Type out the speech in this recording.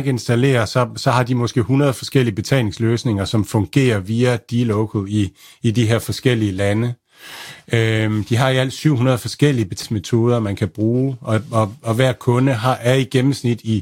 Nike installerer, så, så har de måske 100 forskellige betalingsløsninger, som fungerer via D-Local i, i de her forskellige lande. Øh, de har i alt 700 forskellige betalingsmetoder, man kan bruge, og, og, og hver kunde har, er i gennemsnit i,